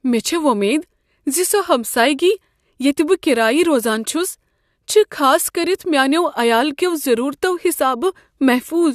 مےٚ چھےٚ وۄمید ز سۄ ہمسایگی ییتہِ بہٕ كِرایہ روزان چھُس چھ خاص كٔرتھ میانیو عیال كیو ضروٗرتو حِسابہ محفوض